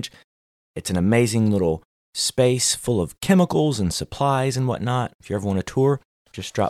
It's an amazing little space full of chemicals and supplies and whatnot. If you ever want a tour, just drop